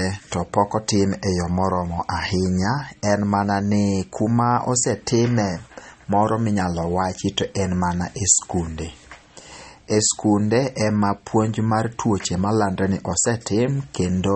to pok otim e yo moromo ahinya, en mana ni kuma osetime moro minyalo wachi en mana e skunde,e skunde ema puonj mar tuoche malandore ni osetim kendo